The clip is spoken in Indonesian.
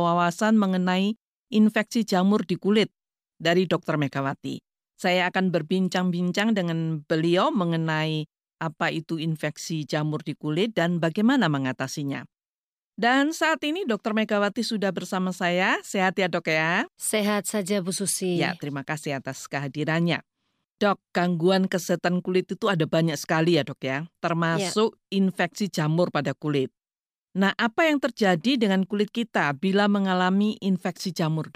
wawasan mengenai infeksi jamur di kulit dari Dr. Megawati. Saya akan berbincang-bincang dengan beliau mengenai apa itu infeksi jamur di kulit dan bagaimana mengatasinya. Dan saat ini Dokter Megawati sudah bersama saya. Sehat ya dok ya? Sehat saja Bu Susi. Ya, terima kasih atas kehadirannya. Dok, gangguan kesehatan kulit itu ada banyak sekali ya dok ya, termasuk ya. infeksi jamur pada kulit. Nah, apa yang terjadi dengan kulit kita bila mengalami infeksi jamur